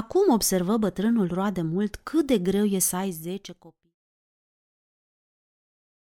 Acum observă bătrânul roade mult cât de greu e să ai zece copii însurați. Mai